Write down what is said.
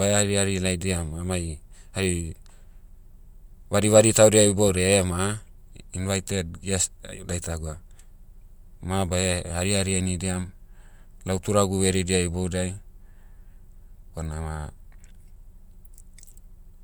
baia harihari laidiam amai hari, vadivadi taudia iboudiai ema ah, invited guest ai- daitagwa, ma baia harihari henidiam, lau turagu veridia iboudai. Bonama,